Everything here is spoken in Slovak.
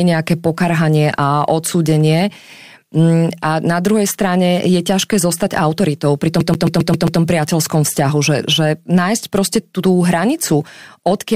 nejaké pokarhanie a odsúdenie. Mm, a na druhej strane je ťažké zostať autoritou pri tom priateľskom vzťahu, že, že nájsť proste tú, tú hranicu, odkiaľ,